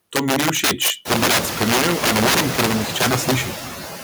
To mi ni všeč, to bi rad spremenil, a ne morem, ker me nihče ne sliši!